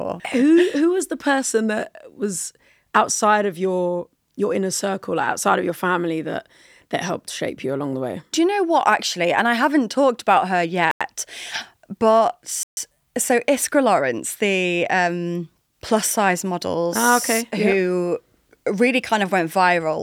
Who who was the person that was outside of your your inner circle, outside of your family that that helped shape you along the way? Do you know what actually? And I haven't talked about her yet, but so Iskra Lawrence, the um plus size models ah, okay. who yep. really kind of went viral